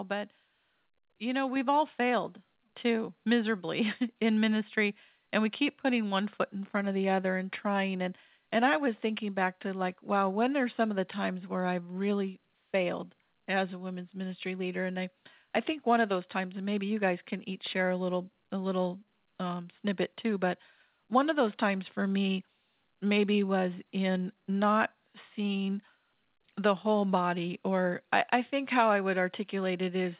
but you know we've all failed too miserably in ministry and we keep putting one foot in front of the other and trying and and I was thinking back to like wow when are some of the times where I've really failed as a women's ministry leader and I I think one of those times and maybe you guys can each share a little a little um, snippet too but one of those times for me maybe was in not seeing the whole body or I, I think how I would articulate it is